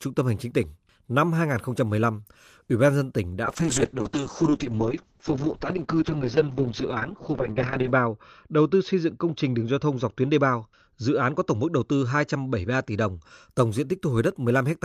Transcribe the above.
trung tâm hành chính tỉnh. Năm 2015, Ủy ban dân tỉnh đã phê duyệt đầu tư khu đô thị mới phục vụ tái định cư cho người dân vùng dự án khu vành đai 2 Đê Bao, đầu tư xây dựng công trình đường giao thông dọc tuyến Đê Bao. Dự án có tổng mức đầu tư 273 tỷ đồng, tổng diện tích thu hồi đất 15